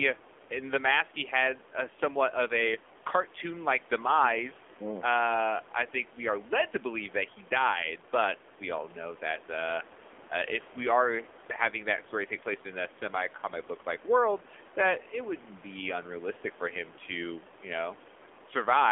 in The Mask he had a somewhat of a cartoon like demise. Mm. Uh, I think we are led to believe that he died, but we all know that uh, uh, if we are having that story take place in a semi comic book like world, that it wouldn't be unrealistic for him to, you know, survive